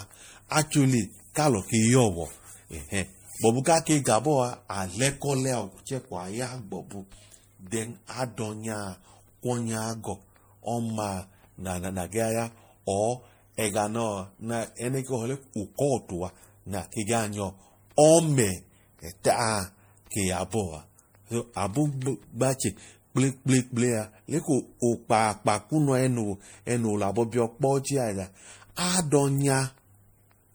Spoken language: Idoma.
Achohile k'alọ kei yọọwọ ẹhẹ gbọbu ka kei gabo a alẹk'ọlẹ a ogwuchẹkwọ a ya gbọbu then adọnyaa kwọnyaa gọọ ọmaa na nana ge ya or ẹga nọọ ne ẹne ke họọ le k'ukọọtu a na ke gaa nyọ, ọmẹ ẹtaa ke yabọa, e abogbache kple kple kplea okpaakpa kunu a ẹnoo l'abọ biọkpọchiidọnya